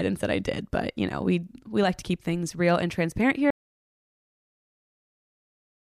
and said I did, but you know, we we like to keep things real and transparent here.